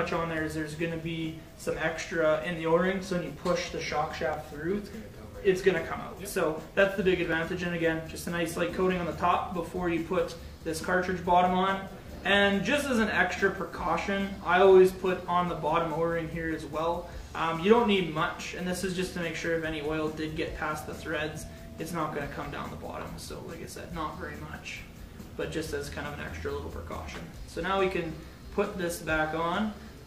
much on there is there's going to be some extra in the O-ring, so when you push the shock shaft through, it's going to come, right it's going to come out. Yep. So that's the big advantage. And again, just a nice light coating on the top before you put this cartridge bottom on. And just as an extra precaution, I always put on the bottom O-ring here as well. Um, you don't need much, and this is just to make sure if any oil did get past the threads, it's not going to come down the bottom. So like I said, not very much but just as kind of an extra little precaution. So now we can put this back on.